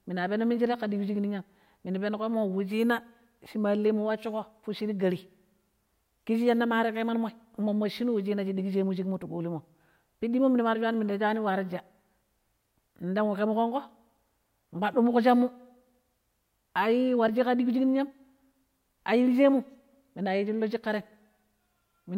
minu peno mishire kai ɗigu shig ninyam minu penemu wuchina shi alee mu wasshiƙo fucci ti gaarii, kisshi shinna mareƙemanmo mommo shinu we china shi digshi shig ti ƙulimmo piddi minu ma ti scwani minda scwani wari ja'a yindang we kemo ƙonƙo mpkadumu ƙujammu, aii wari shiƙa ɗiƙ shig ninyam aii yirshemu minu yishin ti shigkirem,